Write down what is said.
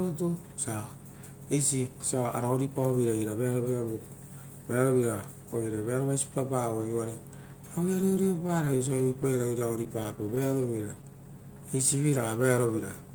rutu, vosia, eisi osia varavi aueparo urovai, evoea rutu vearo vira rutu, vearo vira, uva aueia reoreopara osia uvuipe ra oira oripape, eisiviraga.